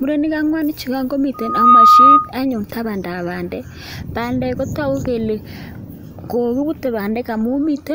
murenik angwan chukan komiten ak mashinit anyun tabandab bandek. Bandek kotoku kele kokiputei bandek amun miten